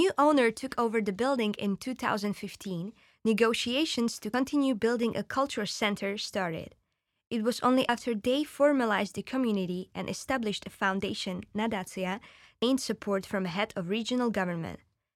new owner took over the building in 2015, negotiations to continue building a cultural center started. It was only after they formalized the community and established a foundation, Nadácia, gained support from a head of regional government.